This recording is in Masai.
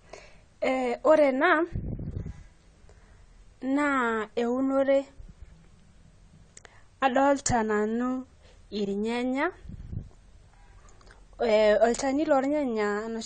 ore ena naa eunore adolta nanu ilnyanya olchani loo ilnyanya enoshi